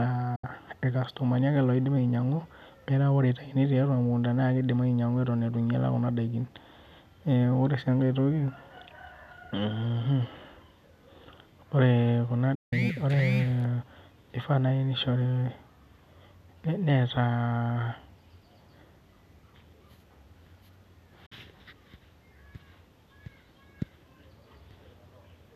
netaa irkastomani ake loidim ainyang'u metaa ore itayuni tiatua emukunda na kidim ainyang'u eton itu inyala kuna daikin. Ore si enkae toki, ore kuna daikin ifaa nai nishori netaa.